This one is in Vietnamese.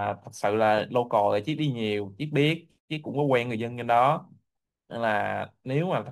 thật sự là local là Chiết đi nhiều Chiết biết Chiết cũng có quen người dân trên đó nên là nếu mà